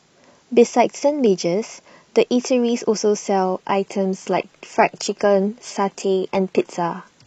besides sandwiches the eateries also sell items like Fried Chicken satay and pizza